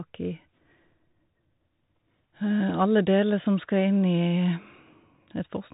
tak i alle deler som skal inn i et